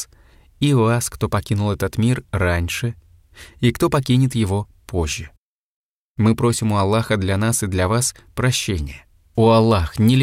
и вас, кто покинул этот мир раньше, и кто покинет его позже. Мы просим у Аллаха для нас и для вас прощения. О Аллах, не